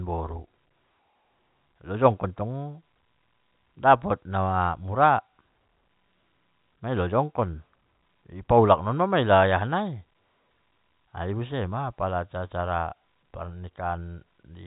boru, lojongkon tong dapot na murah, mailojong kon, i paulak non mamaila ayah nai, soni buse ma, pala acara-acara pernikahan